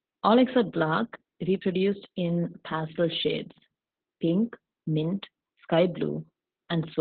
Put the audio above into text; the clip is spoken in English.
All except black reproduced in pastel shades: pink, mint, sky blue, and so